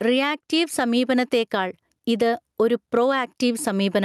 Reactive സമീപനത്തേക്കാൾ ഇത് ഒരു പ്രൊആക്ടീവ് സമീപനമാണ്.